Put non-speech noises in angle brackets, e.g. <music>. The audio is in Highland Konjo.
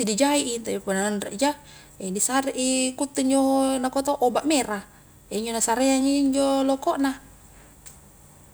dijait i api punna anreja <hesitation> disare i kutte injo nakua taua obat merah, <hesitation> injo nasareangi injo lokona,